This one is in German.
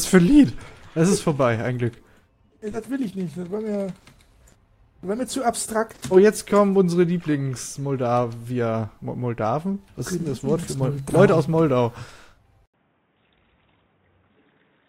für ein Lied? Es ist vorbei, ein Glück. Das will ich nicht. Das war mir, war mir zu abstrakt. Oh, jetzt kommen unsere lieblings moldavier Moldaven? Was ist denn das Wort für Mold Leute aus Moldau?